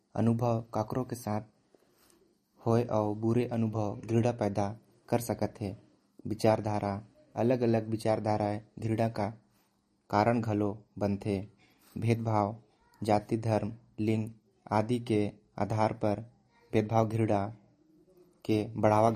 अनुभव कोइयो के अंदर घृणा पैदा कर सकत हवे। अलग अलग विचारधारा घृणा के कारण बनथे।